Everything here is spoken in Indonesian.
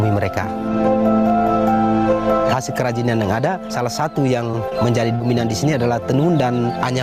mereka hasil kerajinan yang ada. Salah satu yang menjadi dominan di sini adalah tenun dan